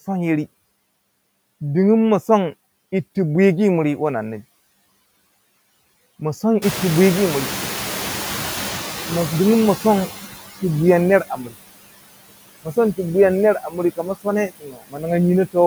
son yiri dining mo son yirti bwuigi muri wan anabi mo son irti bwuigi muri, mo dining mo son tu buyan ner a miri mo son tu buyan ner a miri kama son kun toh mo ninga nyino to